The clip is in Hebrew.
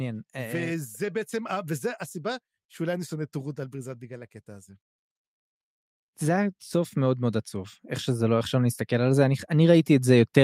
מעניין. אה, אה, וזה בעצם, וזה הסיבה שאולי אני שונא טורודל בריזד בגלל הקטע הזה. זה היה סוף מאוד מאוד עצוב איך שזה לא איך שלא נסתכל על זה אני, אני ראיתי את זה יותר